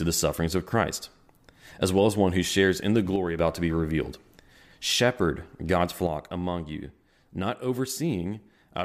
the sufferings of Christ, as well as one who shares in the glory about to be revealed. Shepherd God's flock among you, not overseeing out